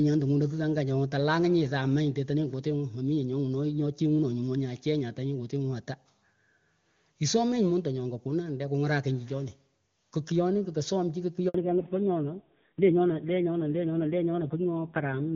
nyondah ngunah kigh angah ngoh talanginyih somanyih tetenah kutinyih maminyeh nyohnguhnoh nyoh chengunoy ngwuny aicheng aitunyih kutinguh atuh isomenyih mondanyoh angah konandeh kungarakinyih chichonih kihkyohnih kasom chih kih kyonih kenguh pah nyonah leh nyonah leh nyonah leh nyonah leh nyonah kigh nyoh karam